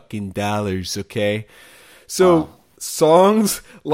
fucking dollars. Okay, so wow. songs